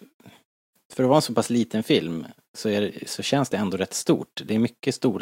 för att vara en så pass liten film så, det, så känns det ändå rätt stort. Det är mycket stora,